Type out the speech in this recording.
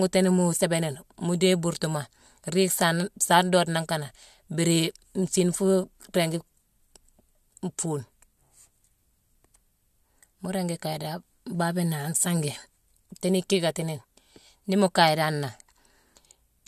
tééni mu sééba nini. Mu déye buurtuma mu riig saane saane doode nangh kanane, mbiiri nsiine nfuu ringi fuune. Mu ringi kaye dan baabiyone nangha ansangi, tééni ikiikati nini. Nii mu kaye dan nangh,